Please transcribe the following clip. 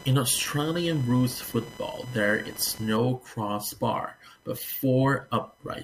In Australian rules football, there is no crossbar but four uprights